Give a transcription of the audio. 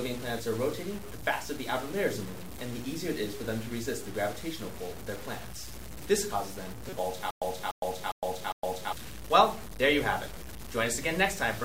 Jovian planets are rotating, the faster the outer layers are moving, and the easier it is for them to resist the gravitational pull of their planets. This causes them to bulge Well, there you have it. Join us again next time for